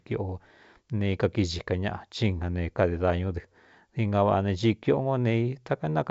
kiꞌo ne ikakíi xika ñaꞌa chínga ne kade dañú dɨ dinga vaꞌa ne cii kiꞌo nkó neei takaéntákaꞌan